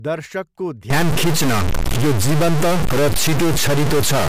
दर्शकको ध्यान खिच्न यो जीवन्त र छिटो छरितो छ।